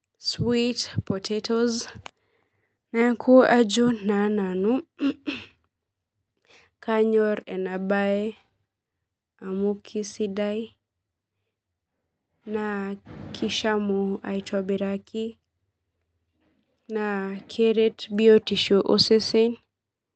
[sweetpotatoes naaku ajo naa nanu kanyor ena baye amu kesidai, naa keshamu aitobiraki naa keret biotisho osesen,